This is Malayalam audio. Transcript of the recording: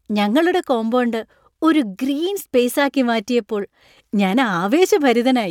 ഞങ്ങളുടെ കോമ്പൗണ്ട് ഒരു ഗ്രീൻ സ്‌പേസ് ആക്കി മാറ്റിയപ്പോൾ ഞാൻ ആവേശഭരിതനായി.